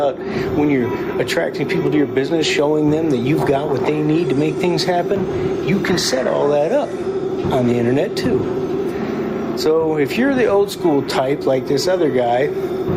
when you're attracting people to your business, showing them that you've got what they need to make things happen, you can set all that up on the internet too. So if you're the old school type like this other guy,